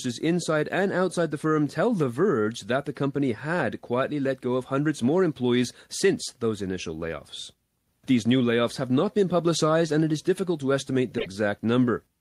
inside and outside the firm tell The Verge that the company had quietly let go of hundreds more employees since those initial layoffs. These new layoffs have not been publicized, and it is difficult to estimate exact number.